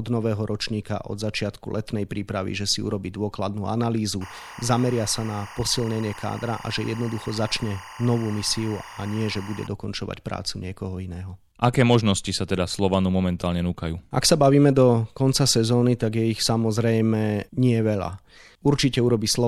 nového ročníka, od začiatku letnej prípravy, že si urobí dôkladnú analýzu, zameria sa na posilnenie kádra a že jednoducho začne novú misiu a nie, že bude dokončovať prácu niekoho iného. Aké možnosti sa teda Slovanu momentálne núkajú? Ak sa bavíme do konca sezóny, tak je ich samozrejme nie veľa. Určite urobí Slovan